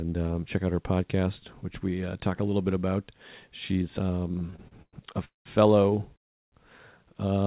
um, check out her podcast, which we uh, talk a little bit about. She's um, a fellow